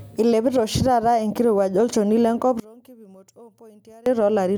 Eilepita oshi taata enkirowuaj olchoni lenkop toonkipimot oompoiti are too larin